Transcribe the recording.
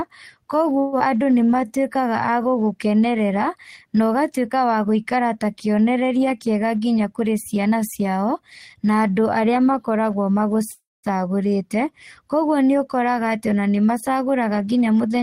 koguo andũ nĩmatuĩkaga agũgũkenerera, na ũgatuĩka wa guikara ta kĩonereria kĩega nginya kũrĩ ciana ciao, na andũ arĩa makoragwo magũcagũrĩte, koguo nĩũkoraga atĩ ona nĩmacagũraga nginya mũthenya